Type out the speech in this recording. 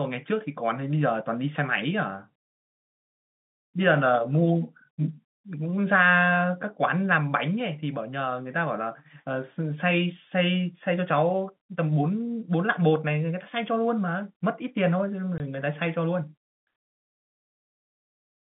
rồi ngày trước thì còn thì bây giờ toàn đi xe máy à bây giờ là mua cũng ra các quán làm bánh ấy thì bảo nhờ người ta bảo là ờ, x- xay xay xay cho cháu tầm bốn bốn lạng bột này người ta xay cho luôn mà mất ít tiền thôi chứ người ta xay cho luôn